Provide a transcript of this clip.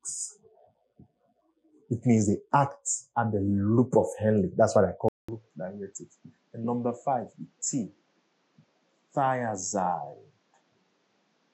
It means they act at the loop of Henle. That's what I call loop diuretics. And number five, T, thiazide